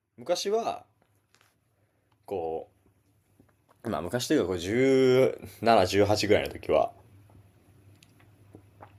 昔は、こう、まあ昔というかこう17、18ぐらいの時は、